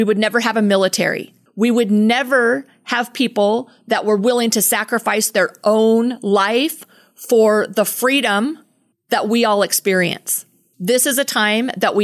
would never have a military. We would never have people that were willing to sacrifice their own life for the freedom that we all experience. This is a time that we